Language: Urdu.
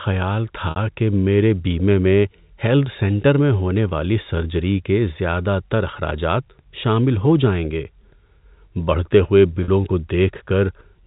خیال تھا کہ میرے بیمے میں ہیلتھ سینٹر میں ہونے والی سرجری کے زیادہ تر اخراجات شامل ہو جائیں گے۔ بڑھتے ہوئے بلوں کو دیکھ کر